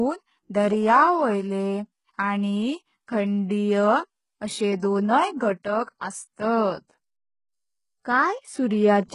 दर्या वायले आनी खांडीय अशे दोनय घटक आस्ता। काय सुर्याच्या